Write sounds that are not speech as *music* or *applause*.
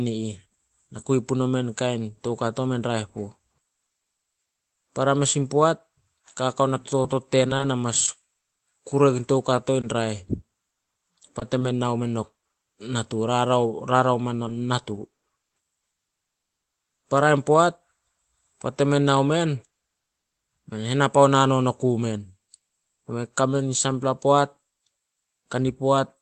i ih. Na kui puno meh kain toukato mei an raeh puh. Para mes in paot, kakao na totot tena ne mas kure gun toukato in raeh, poat emen nao men *unintelligible* natu, rarao- rarao *hesitation* oma natu. Para in poat, poat emen nao men, men henapaon hanon oku men. *unintelligible* Kame nin sampla poat, kani poat